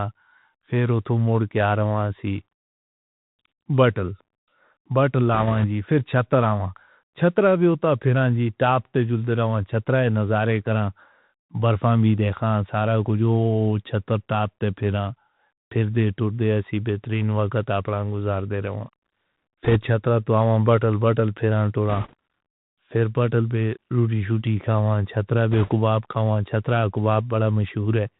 پھر تو موڑ کے آرما سی بٹل بٹ لاما جی پھر چھتر آوا۔ چھترا بھی ہوتا، پھر جی ٹاپتے جھولتے رہؤاں چھترائے نظارے کرا برفا بھی دیکھا سارا کو جو چھتر ٹاپتے پھیرا پھر دے ٹُوٹ دے ایسی بہترین وقت اپرا گزار دے رہؤاں پھر چھترا تو آوا بوتل بوتل پھیرا۔ پھر بوتل پے روٹی شوٹی کھاؤاں چھترا پے کباب کھاؤاں چھترا کباب بڑا مشہور ہے